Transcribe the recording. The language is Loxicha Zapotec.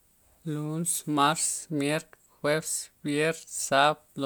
Luns mars mierk jueps vier sab